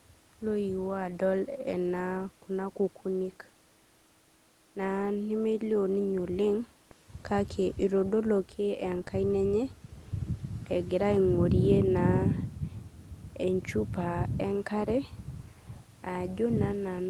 loewuo adol kuna kukunik ,nemelio ninye oleng kake itadoluaki enkaina enye egira aingorie naa enchupa enkare ajo